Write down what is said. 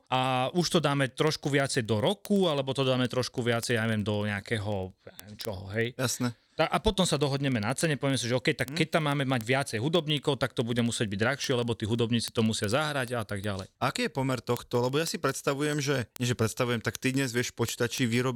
a už to dáme trošku viacej do roku, alebo to dáme trošku viacej, ja neviem, do nejakého, ja neviem čoho, hej. Jasné. A potom sa dohodneme na cene, poviem si, že OK, tak hm? keď tam máme mať viacej hudobníkov, tak to bude musieť byť drahšie, lebo tí hudobníci to musia zahrať a tak ďalej. Aký je pomer tohto? Lebo ja si predstavujem, že, nie že predstavujem, tak ty dnes vieš počítači